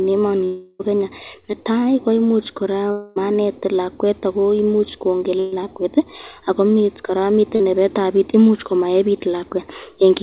eng emoninyon Kenya netai komanet lakwet koimuch kongelel lakwet imuch komaebit lakwet eng kit